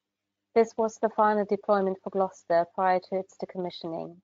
This was the final deployment for "Gloucester" prior to its decommissioning.